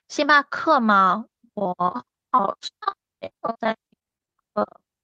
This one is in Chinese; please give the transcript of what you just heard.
星巴克吗？我好像没有在，呃，